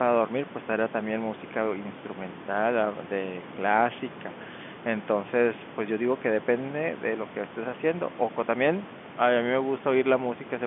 para dormir, pues era también música instrumental, ah, de clásica. Entonces, pues yo digo que depende de lo que estés haciendo. O co- también, a mí me gusta oír la música, se